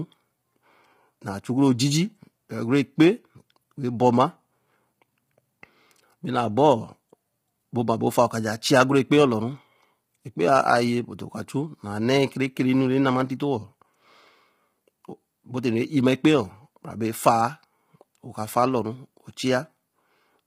Nachu ogūrú ekpe se bɔma, be naa bɔɔɔ, bo bā ebofaa ɔka jansi chia ogūru ekpeɔlɔru. Ekpeɔ a' aiye, kachu ɛbaa nɛɛi ekerekete enu rɛ nama ntitoɔ woo dala e'ima ekpeɔ abee faa ɔka fa lɔru, ochia